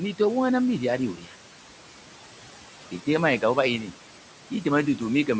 nditowon anamd didk udia udia Ete na eka ubak ini itime tutu mikemeke